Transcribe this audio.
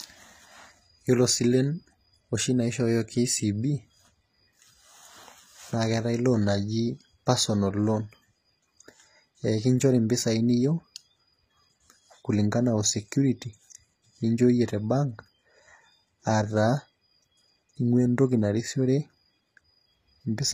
Yiolo silen oshi naishooyo KCB na keetae loan naji personal loan, ekinchori mpisai niyieu kulingana o security nichooyie te bank. ata ing'ua entoki narisiore mpisai